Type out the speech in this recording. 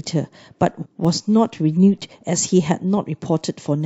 later but was not renewed as he had not reported for